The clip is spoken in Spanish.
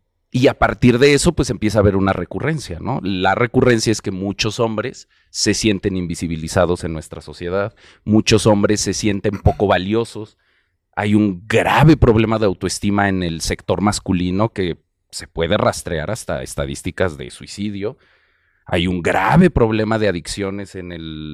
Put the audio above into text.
Y a partir de eso, pues empieza a haber una recurrencia, ¿no? La recurrencia es que muchos hombres se sienten invisibilizados en nuestra sociedad, muchos hombres se sienten poco valiosos, hay un grave problema de autoestima en el sector masculino que se puede rastrear hasta estadísticas de suicidio, hay un grave problema de adicciones en, el,